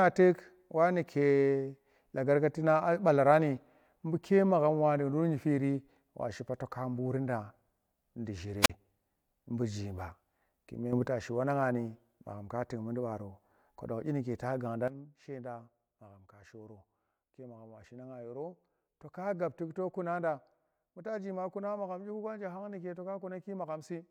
nga wa nuke lagargati a barani buke magham wa dul nu nyifiri washipa toka buringdandu jire mbujeba kimemuta nshuwamon nu gwani katim yimba leedang kume buta wannang nga ni maghan ka tuk mundi baro bu dyiku muke ta gandan sheda magham ka shoro tume bu wa shi nanga yoro tuka gab to kuna da buta ji ma kuna magham nyiku kwa je khand nuke duka bwaki magham si.